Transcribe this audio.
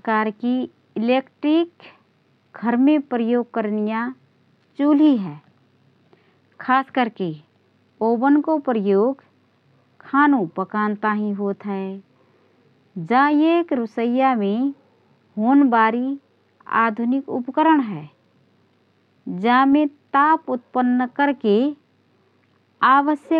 प्रकारकी इलेक्ट्रिक घरमे प्रयोग करनिया चुल्ही हए । खास करके ओवनको प्रयोग खानु पकान ताहिँ होतहए । जा एक रुसैयामे होनबारी आधुनिक उपकरण हए । जामे ताप उत्पन्न करके आवश्यक